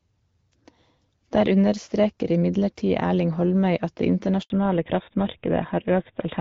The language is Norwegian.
Der understreker imidlertid Erling Holmøy at det internasjonale kraftmarkedet har økt